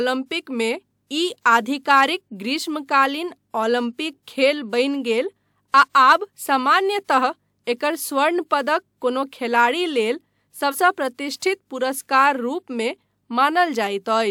ओलम्पिकमे ई आधिकारिक ग्रीष्मकालीन ओलम्पिक खेल बनि गेल आ आब सामान्यतः एकर स्वर्ण पदक कोनो खिलाड़ी लेल सबसँ प्रतिष्ठित पुरस्कार रूपमे मानल जाइत